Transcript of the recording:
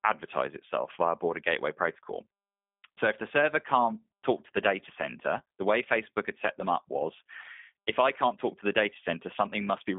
advertise itself via border gateway protocol. So if the server can't talk to the data center, the way Facebook had set them up was if I can't talk to the data center, something must be